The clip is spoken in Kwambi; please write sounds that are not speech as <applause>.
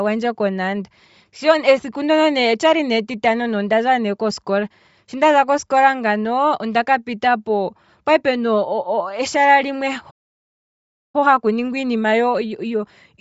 gwandje konaanda, esiku ndono otshali ne etitano. ondaza kosikola, shi ndaza kosikola ngano ondaka pita ne, opwali puna <hesitation> eshala limwe hu haku ningwa iinima yo- yo- yo